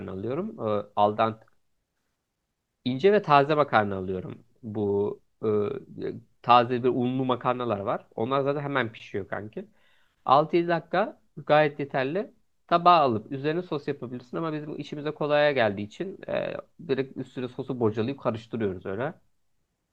alıyorum. Ee, Al dente İnce ve taze makarna alıyorum. Bu e, taze bir unlu makarnalar var. Onlar zaten hemen pişiyor kanki. 6-7 dakika gayet yeterli. Tabağa alıp üzerine sos yapabilirsin ama bizim işimize kolaya geldiği için e, direkt üstüne sosu bocalayıp karıştırıyoruz öyle.